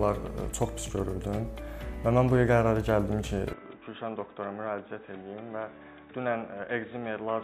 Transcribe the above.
olar e, çox pis görürdüm. Və mən bu qərara gəldim ki, Gülşən doktora müraciət edeyim və Dünən ekzimer lazer